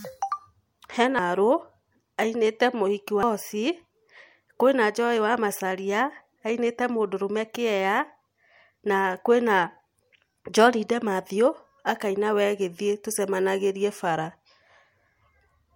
Hena Kamarũ ainĩte mũhiki wa mĩkoci, kwĩna Joy wa Macharia ainĩte mũndũrũme nĩ kĩea, na kwina John De-Mathew akaina wee gĩthiĩ tũcemanagĩrie bara.